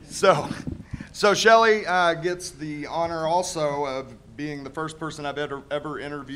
So, so Shelly uh, gets the honor also of being the first person I've ever, ever interviewed.